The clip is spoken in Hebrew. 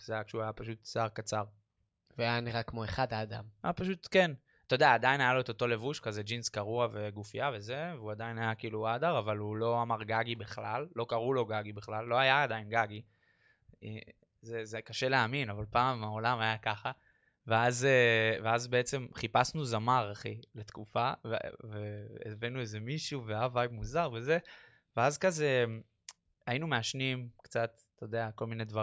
זה היה כשהוא היה פשוט שיער קצר. והיה נראה כמו אחד האדם. היה פשוט, כן. אתה יודע, עדיין היה לו את אותו לבוש, כזה ג'ינס קרוע וגופייה וזה, והוא עדיין היה כאילו אדר, אבל הוא לא אמר גגי בכלל, לא קראו לו גגי בכלל, לא היה עדיין גגי. אה, זה, זה קשה להאמין, אבל פעם העולם היה ככה. ואז, אה, ואז בעצם חיפשנו זמר, אחי, לתקופה, והבאנו איזה מישהו, והיה וייב מוזר וזה, ואז כזה היינו מעשנים קצת, אתה יודע, כל מיני